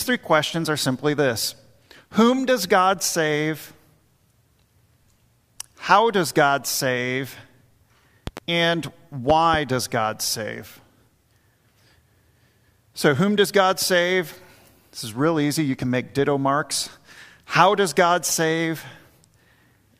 three questions are simply this Whom does God save? how does God save, and why does God save? So, whom does God save? This is real easy. You can make ditto marks. How does God save?